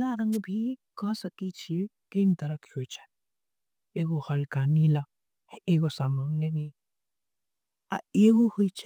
कई परकार के होय छीये एगो हल्का नीला एगो। सामान्य नीला आऊ एगो होय छे